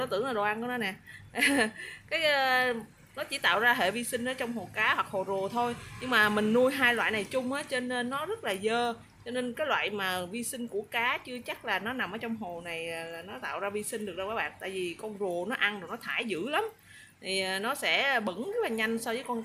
nó tưởng là đồ ăn của nó nè cái nó chỉ tạo ra hệ vi sinh ở trong hồ cá hoặc hồ rùa thôi nhưng mà mình nuôi hai loại này chung á cho nên nó rất là dơ cho nên cái loại mà vi sinh của cá chưa chắc là nó nằm ở trong hồ này à, là nó tạo ra vi sinh được đâu các bạn tại vì con rùa nó ăn rồi nó thải dữ lắm thì à, nó sẽ bẩn rất là nhanh so với con